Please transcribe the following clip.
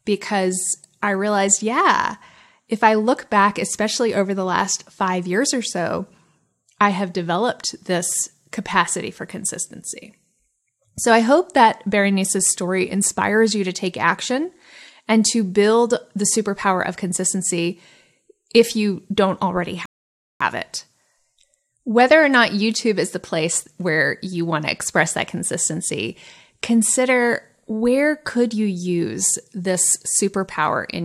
because I realized, yeah, if I look back, especially over the last five years or so, I have developed this capacity for consistency. So I hope that Berenice's story inspires you to take action and to build the superpower of consistency if you don't already have it whether or not YouTube is the place where you want to express that consistency, consider where could you use this superpower in